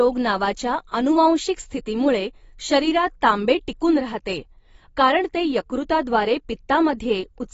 रोग नावाच्या अनुवांशिक स्थितीमुळे शरीरात तांबे टिकून राहते, कारण ते यकृताद्वारे पित्तामध्ये